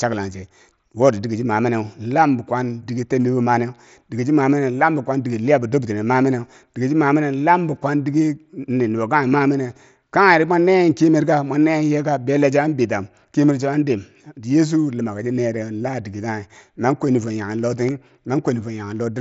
chaklangche wori dike chimame neu lam bekwan dike tebmibo maneu dike chimame neu lam bekwandike liyab bo durbitine mameneu dike cho mameneu lambi kwan dike nubo kanghembo mameneu kagheri mwo neye kemir ka mwo neye ye ka belle cho an bittam kiyemero cho an dim yeechu lumaku chineyere ladike kanghe nangkwenifo yaken lotighi mankwani fo yaken lodirya